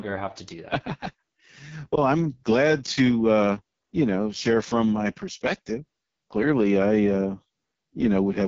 longer have to do that. well, I'm glad to, uh, you know, share from my perspective. Clearly, I, uh, you know, would have